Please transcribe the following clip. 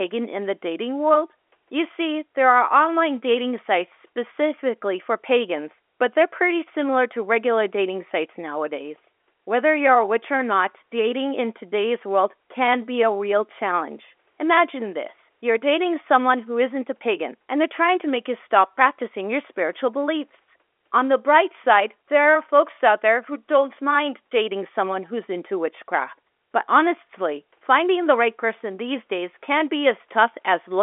pagan in the dating world? You see, there are online dating sites specifically for pagans, but they're pretty similar to regular dating sites nowadays. Whether you're a witch or not, dating in today's world can be a real challenge. Imagine this you're dating someone who isn't a pagan, and they're trying to make you stop practicing your spiritual beliefs. On the bright side, there are folks out there who don't mind dating someone who's into witchcraft. But honestly, finding the right person these days can be as tough as